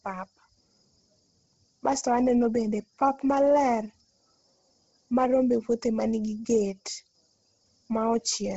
pap. Basto aneno bende pap maler ma rombe wuothe manigi gate ma ochiel